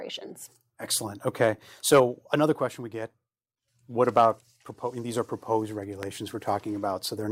operations. Excellent. Okay. So another question we get, what about proposing, these are proposed regulations we're talking about, so they're